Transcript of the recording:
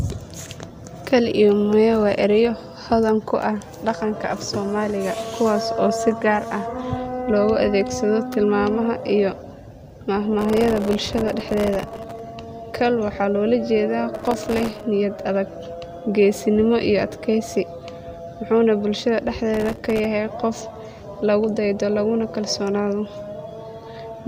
Kal iyo mooya waa erayo hodan ku ah dhaqanka af Soomaaliga kuwaas oo si gaar ah loogu adeegsado tilmaamaha iyo maahmaahyada bulshada dhexdeeda. Kal waxaa loola jeedaa qof leh niyad adag, geesinimo iyo adkaysi wuxuuna bulshada dhexdeeda ka yahay qof lagu daydo laguna kalsoonaado.